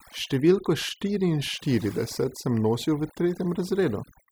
Številko štiriinštirideset sem nosil v tretjem razredu!